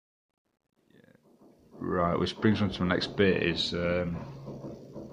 right, which brings on to my next bit is um,